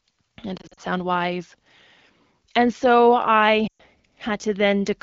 That doesn't sound wise. And so I had to then